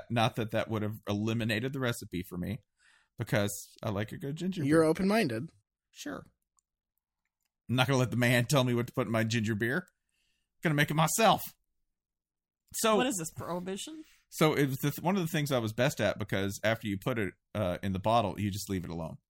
Not that that would have eliminated the recipe for me, because I like a good ginger. You're open minded. Sure. I'm not gonna let the man tell me what to put in my ginger beer. I'm gonna make it myself. So what is this prohibition? So it was one of the things I was best at because after you put it uh, in the bottle, you just leave it alone.